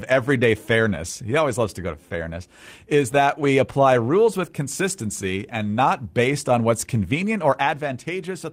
everyday fairness, he always loves to go to fairness, is that we apply rules with consistency and not based on what's convenient or advantageous at